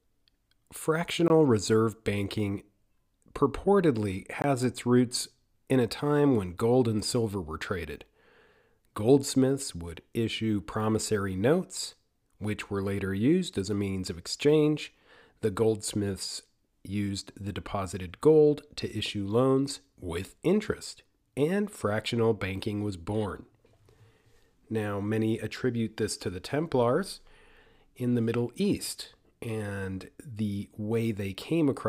fractional reserve banking purportedly has its roots in a time when gold and silver were traded. Goldsmiths would issue promissory notes, which were later used as a means of exchange. The goldsmiths used the deposited gold to issue loans with interest, and fractional banking was born. Now, many attribute this to the Templars in the Middle East, and the way they came across